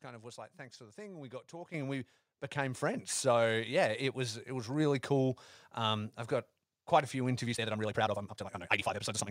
kind of was like, thanks for the thing. And we got talking, and we became friends. So yeah, it was it was really cool. Um, I've got quite a few interviews there that I'm really proud of. I'm up to like I don't know 85 episodes or something